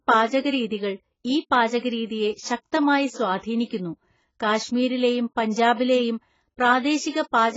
പാചകരീതികൾ ഈ പാചകരീതിയെ ശക്തമായി സ്വാധീനിക്കുന്നു, കാശ്മീരിലെയും പഞ്ചാബിലെയും പ്രാദേശിക